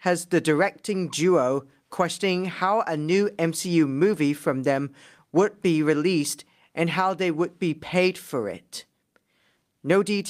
has the directing duo questioning how a new MCU movie from them would be released and how they would be paid for it. No